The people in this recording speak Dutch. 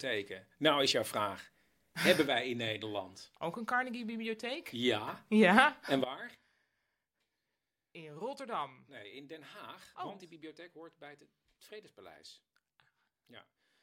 bibliotheken. Nou is jouw vraag. Hebben wij in Nederland? Ook een Carnegie-bibliotheek? Ja. Ja. En waar? In Rotterdam. Nee, in Den Haag. Oh. Want die bibliotheek hoort bij het Vredespaleis. Ja.